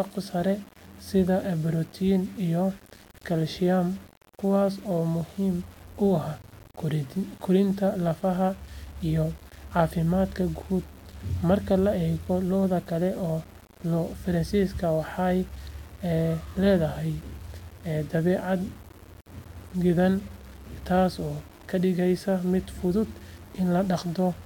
sare sida borotiin iyo kalsiyam kuwaas oo muhiim u ah koritaanka lafaha iyo caafimaadka guud marka loo eego lo’da kale lo’da Friesian waxay leedahay dabeecad deggan taasoo ka dhigaysa mid fudud in la dhaqdo